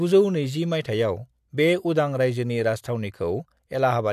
"1920 माइथायाव, बे उदां रायजोनि राजथावनिखौ